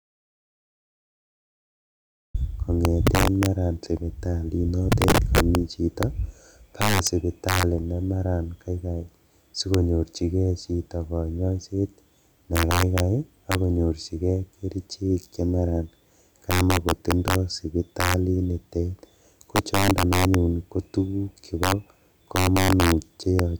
kongeten maran sipitalinotet nemi chito bakaa sipitali nemaran kaikai sikonyorjigee chito konyoiset nekaikai ii ak konyorjigee kerichek chemaran komokotindoi sipitalitet kochondon anyun kotuguk chebo komonut cheyoche